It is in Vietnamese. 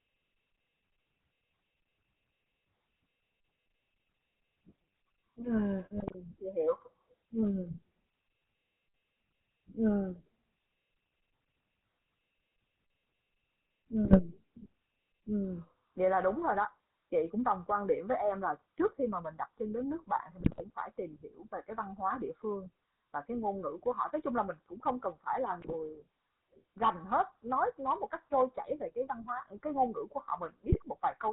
ừm, ừm, chị hiểu. Ừm, ừm, ừm, ừm. Vậy là đúng rồi đó. Chị cũng đồng quan điểm với em là trước khi mà mình đặt chân đến nước bạn thì mình cũng phải tìm hiểu về cái văn hóa địa phương và cái ngôn ngữ của họ. Nói chung là mình cũng không cần phải là người rành hết nói nói một cách trôi chảy về cái văn hóa cái ngôn ngữ của họ mình biết một vài câu